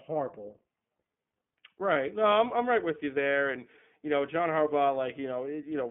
horrible Right. No, I'm, I'm right with you there. And, you know, John Harbaugh, like, you know, it, you know,